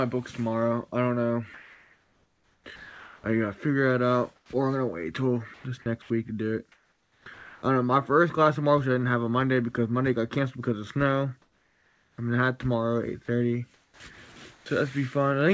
books tomorrow. I don't know. I gotta figure that out. Or I'm gonna wait till this next week to do it know. my first class tomorrow, which I didn't have on Monday because Monday got canceled because of snow. I'm gonna have tomorrow at 8.30. So that's be fun. I think